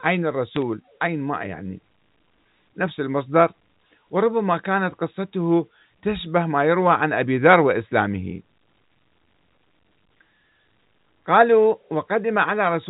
عين الرسول عين ماء يعني نفس المصدر وربما كانت قصته تشبه ما يروى عن أبي ذر وإسلامه قالوا وقدم على رسول